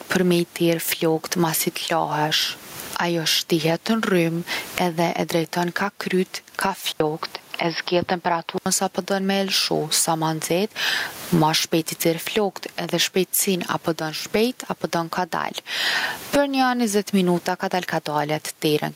Ajo shtihet n’rrymë edhe e drejton ka kryt, ka flokt, e zgedh temperaturën sa po don me lshu. Sa ma nxeht ma shpejt i ter flokt. Edhe shpejtsinë, a po don shpejt a po don kadal. Për njo 20 minuta kadal kadale t’teren